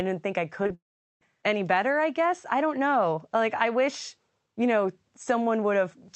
didn't think I could any better. I guess I don't know. Like I wish, you know, someone would have